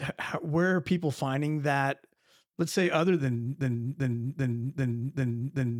how, where are people finding that let's say other than